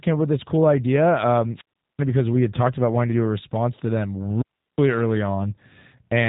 came up with this cool idea, um, because we had talked about wanting to do a response to them early on and